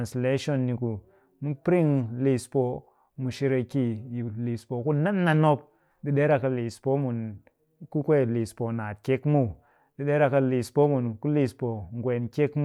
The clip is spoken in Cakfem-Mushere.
translation ni ku mu piring liis poo mushere ki yi liis poo ku nan nan mop. Ɗi ɗer a kɨ liis poo mun ku kwee liis poo naat kyek muw. Ɗi ɗer a kɨ liis poo mun ku liis poo ngwee kyek